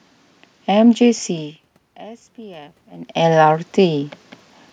M J C S P F and L R T